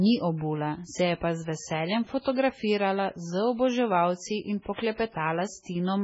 ni obula, se je pa z veseljem fotografirala z oboževalci in poklepetala s Tino